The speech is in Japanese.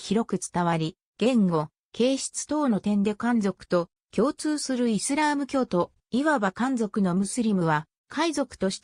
広く伝わり、言語、形質等の点で漢族と共通するイスラーム教と、いわば漢族のムスリムは海賊とし